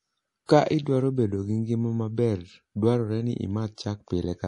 Ka idwaro bedo gi ngima maber, dwarore ni imadh chak pile ka